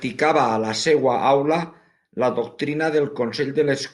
Practicava a la seua aula la doctrina del Consell de l'Escola